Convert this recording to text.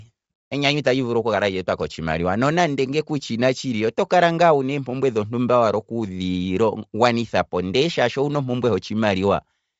enyanyu itali vulu kukala lyeetwa kotshimaliwa nonande ngele kutshina oto kala wuna eembumbwe dhimwe wapumbwa okudhi gwanitha po, ndee shaashi owuna ompumbwe yotshimaliwa,